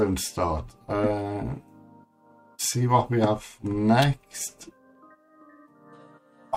start. Uh, see what we have next.